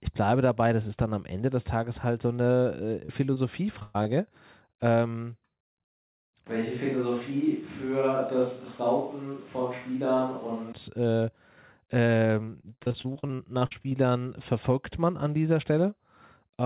Ich bleibe dabei, das ist dann am Ende des Tages halt so eine äh, Philosophiefrage. Ähm, welche Philosophie für das Scouten von Spielern und äh, äh, das Suchen nach Spielern verfolgt man an dieser Stelle?